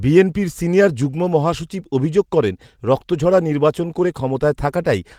বিএনপির সিনিয়র যুগ্ম মহাসচিব অভিযোগ করেন, রক্তঝরা নির্বাচন করে ক্ষমতায় থাকাটাই